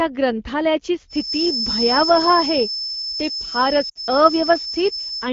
ग्रंथालयाची स्थिती भयावह आहे, ते फारच अव्यवस्थित